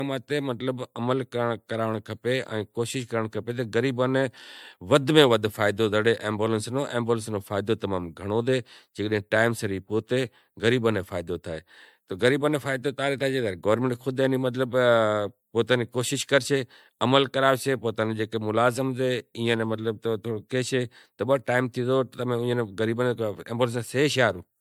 مطلب عمل کرائنڑ کھپے ان کوشش کرنڑ کھپے کہ غریبان نیں ودھ میں ودھ ایمبولینس نو فائدو تھے۔ تو غریباں ناں فائدو تا رے تھائیسے جنیں گورمینٹ خود مطلب پوتانی کوشش کرشے عمل کراوشے ملازم سیں ایئاں ناں مطلب کہیشے تو بھائی ٹیم تھئی گیو